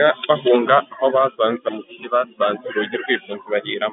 bahunga, aho bazanzamukiye basanze urugi rwifunze bahiramo.